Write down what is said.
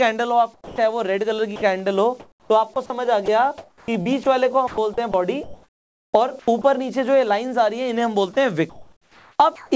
candle हो आपकी चाहे वो रेड कलर की कैंडल हो तो आपको समझ आ गया कि बीच वाले को हम बोलते हैं बॉडी और ऊपर नीचे जो ये लाइंस आ रही है इन्हें हम बोलते हैं विक अब